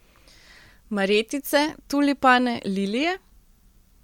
Marjetice, tulipane, lilije?